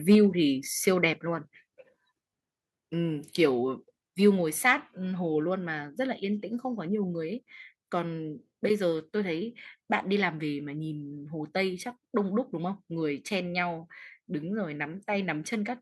view thì siêu đẹp luôn Ừ, kiểu view ngồi sát hồ luôn mà rất là yên tĩnh không có nhiều người ấy. Còn bây giờ tôi thấy bạn đi làm về mà nhìn Hồ Tây chắc đông đúc đúng không? Người chen nhau đứng rồi nắm tay nắm chân các